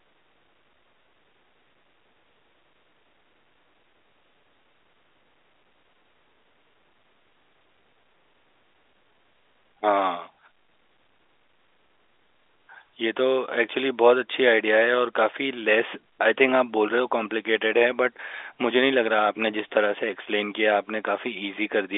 हाँ ये तो एक्चुअली बहुत अच्छी आइडिया है और काफ़ी लेस आई थिंक आप बोल रहे हो कॉम्प्लिकेटेड है बट मुझे नहीं लग रहा आपने जिस तरह से एक्सप्लेन किया आपने काफ़ी इजी कर